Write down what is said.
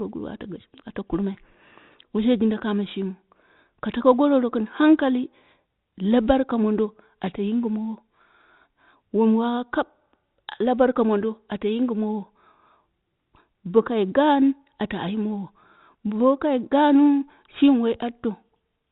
puroguru ate kurmai woshe jinda kamo shiniu. Ka lako goroio gin hankali la banha mondo ate yinginono, wom wawa kap labanka mondo ate yingimowo. Bo kai gan ate aimowo. Bo kai ganwu shimi woi atoo